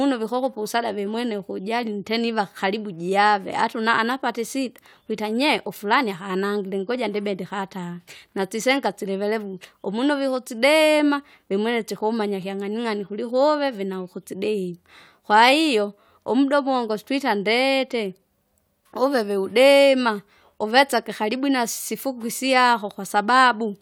vikukupa usada vimwene ukujali nteniva karibu jave atauna anapata isida, wita nyee ufurani akanangile ngoja ndibe ndikatake. Natsisenga silivevule, umunu vikutsidee vimwene tsikumanya kyang'aning'ani kulikuveve naukusideima. Kwahiyo, umuda umungi usu- twita ndete, uveve udema, uvetsaka karibu nasifusiaho kwasababu.